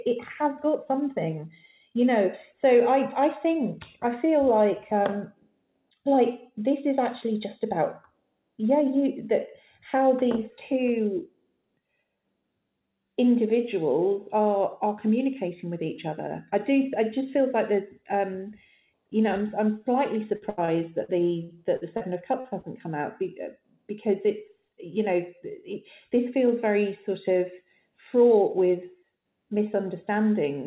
it has got something, you know. So I, I think, I feel like, um, like this is actually just about, yeah, you, that how these two individuals are are communicating with each other. I do. I just feels like there's, um, you know, I'm I'm slightly surprised that the that the Seven of Cups hasn't come out be, uh, because it's you know it, this feels very sort of fraught with misunderstandings.